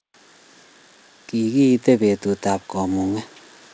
Kikiite betut ab kamunget